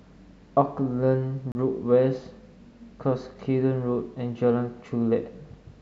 Auckland Road West Cuscaden Road and Jalan Chulek